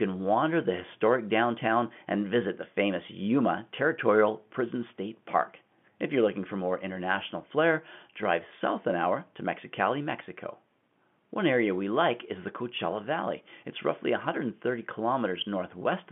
can wander the historic downtown and visit the famous Yuma Territorial Prison State Park. If you're looking for more international flair, drive south an hour to Mexicali, Mexico. One area we like is the Coachella Valley. It's roughly 130 kilometers northwest